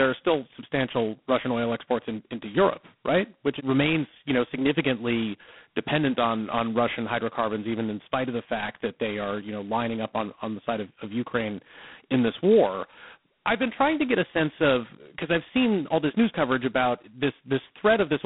there are still substantial Russian oil exports in, into Europe, right? Which remains, you know, significantly dependent on on Russian hydrocarbons, even in spite of the fact that they are, you know, lining up on on the side of, of Ukraine in this war. I've been trying to get a sense of because I've seen all this news coverage about this this threat of this